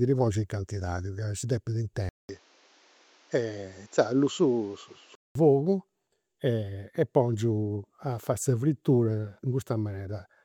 ddi pongiu in cantidadi, si depit intendi. Inzaras alluu su su fogu e pongiu a fai sa fritura in custa manera.